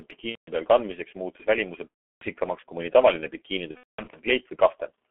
bikiinide peal kandmiseks, muutes välimuse seksikamaks kui mõni tavaline bikiinide peal kantav kleit või kaftan.